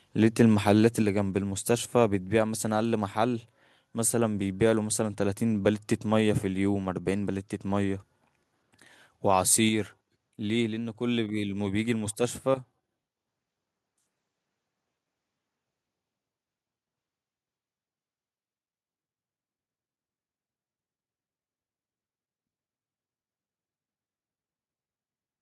لقيت المحلات اللي جنب المستشفى بتبيع مثلا أقل محل مثلا بيبيع له مثلا 30 بلتة مية في اليوم 40 بلتة مية وعصير ليه؟ لأن كل بي- اللي بيجي المستشفى